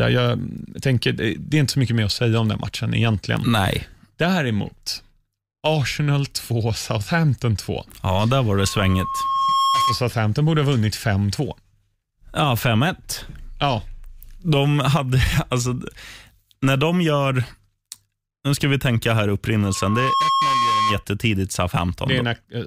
Jag tänker, det är inte så mycket mer att säga om den matchen egentligen. Nej. Däremot, Arsenal 2, Southampton 2. Ja, där var det svänget. Alltså Southampton borde ha vunnit 5-2. Ja, 5-1. Ja. De hade, alltså, när de gör, nu ska vi tänka här upprinnelsen, det är 1-0 gör de jättetidigt Southampton. Det är den här eh,